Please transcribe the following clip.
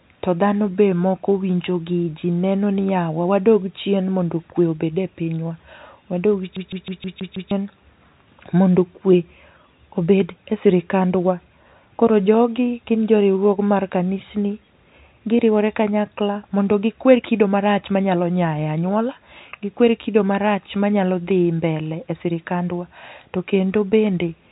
to dhano be moko winjo gi ji neno ni yawa wadog chien mondo kwe obed e pinywa, wadog chien mondo kwe obed e sirkandwa. Koro jo gi gin jo riwruoge mag kanisni gi riwore kanyakla mondo gi kwer kido ma rach ma nyalo nya e anyuola, gi kwer kido ma rach ma nyalo dhi mbele e sirkandwa, to kendo bende